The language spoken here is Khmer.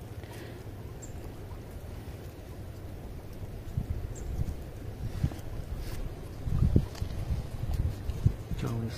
ចចូល